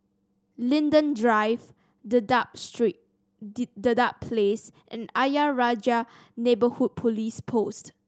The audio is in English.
Linden Drive Dedap Street Dedap Place and Ayer Rajah Neighbourhood Police Post